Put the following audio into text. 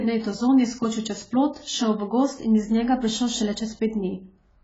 Jernej Tozon je skočil čez plot, šel v gozd in iz njega prišel šele čez pet dni.